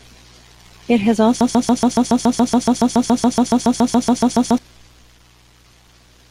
It has also